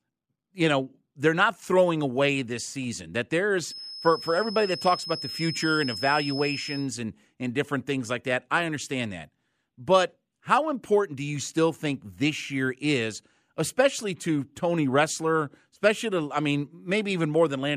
you know they're not throwing away this season. That there's for for everybody that talks about the future and evaluations and and different things like that. I understand that, but how important do you still think this year is, especially to Tony Ressler, especially to I mean maybe even more than Landry